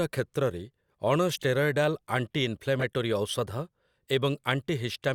କ୍ଷେତ୍ରରେ, ଅଣଷ୍ଟେରଏଡାଲ୍ ଆଣ୍ଟିଇନ୍‌ଫ୍ଲେମେଟୋରୀ ଔଷଧ ଏବଂ ଆଣ୍ଟିହିଷ୍ଟାମିନ୍